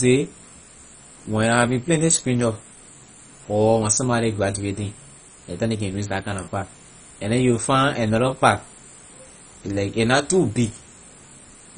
it when your having plenty stranger or when somebody graduating la ley time ley can use la kind na pot and then you will find another pot like a na too big